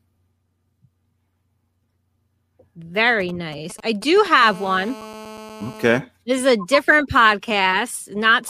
Very nice. I do have one. Okay. This is a different podcast, not